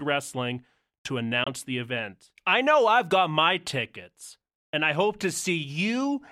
Wrestling, to announce the event. I know I've got my tickets, and I hope to see you